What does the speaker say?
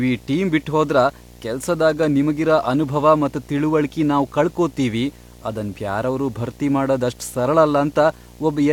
ಈ ಟೀಮ್ ಬಿಟ್ಹೋದ್ರ ಕೆಲ್ಸದಾಗ ನಿಮಗಿರ ಅನುಭವ ಮತ್ ತಿಳವಳ್ಕಿ ನಾವ್ ಕಳಕೋತೀವಿ ಅದನ್ ಬ್ಯಾರೆಯವ್ರು ಭರ್ತಿ ಮಾಡದ್ ಅಷ್ಟ್ ಸರಳಲ್ಲ ಅಂತ ಒಬ್